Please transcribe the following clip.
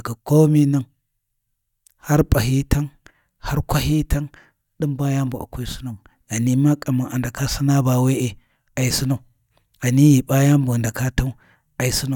komi nan, har P’ahiyi tan har kwahiyi tan ɗin ba yani bu akwi Sinau, ghani kaman ndaka Sina ba we’e ai Sinau ghani ghi P’a yani bu ghi ndaka tau, ai Sinau,